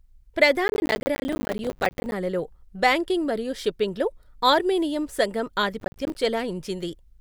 ప్రధాన నగరాలు మరియు పట్టణాలలో బ్యాంకింగ్ మరియు షిప్పింగ్లో ఆర్మేనియన్ సంఘం ఆధిపత్యం చెలాయించింది.